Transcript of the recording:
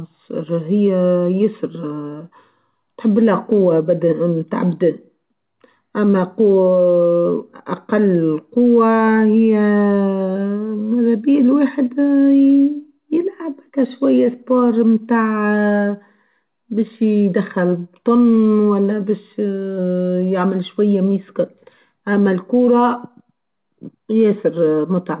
هي يتسر تحب لها قوة بدلاً من تعب دي أما قوة أقل قوة هي من أبيل واحدة يلعب كشوية سبار متاع بيش يدخل بطن ولا بيش يعمل شوية ميسكت أما الكروة ياسر متعه.